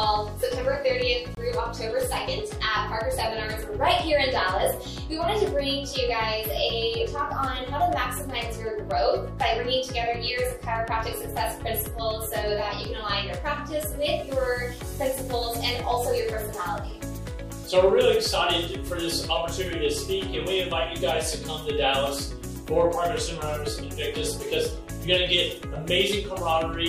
fall, September 30th through October 2nd at Parker Seminars right here in Dallas we wanted to bring to you guys a talk on how to maximize your growth by bringing together years of chiropractic success principles so that you can align your practice with your principles and also your personality. So we're really excited for this opportunity to speak and we invite you guys to come to Dallas for Parker Seminars in Invictus because you're gonna get amazing camaraderie